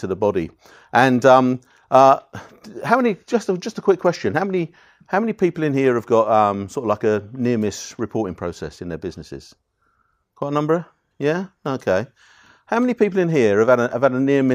the body, and. Um, uh, how many? Just a, just a quick question. How many how many people in here have got um, sort of like a near miss reporting process in their businesses? Quite a number? Yeah? Okay. How many people in here have had a, have had a near miss